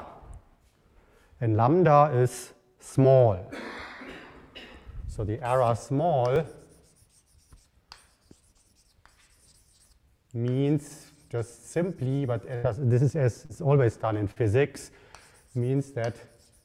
and lambda is small. So the error small means just simply, but as, this is as is always done in physics, means that